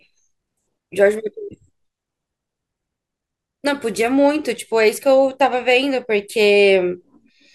Jorge Não, podia muito, tipo, é isso que eu tava vendo, porque